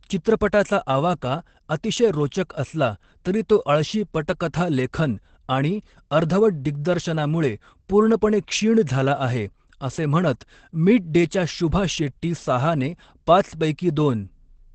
चित्रपटाचा आवाका अतिशय रोचक असला तरी तो आळशी पटकथालेखन आणि अर्धवट दिग्दर्शनामुळे पूर्णपणे क्षीण झाला आहे', असे म्हणत 'मिड डे'च्या शुभा शेट्टी साहाने पाच पैकी दोन.